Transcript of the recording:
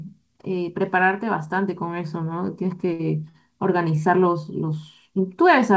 eh, prepararte bastante con eso, ¿no? Tienes que organizar los, los... Tú debes